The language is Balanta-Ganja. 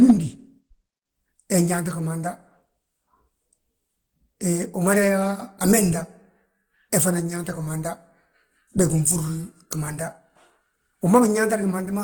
núndi, he nyaanti gimanda, he umada yaa amende, he fana nyaanti gimanda, bégi nfúrri gimanda. Wi ma binyaantadi gimandi ma,